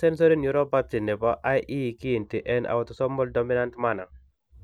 sensory neuropathy nebo IE kiinti en autosomal dominant manner.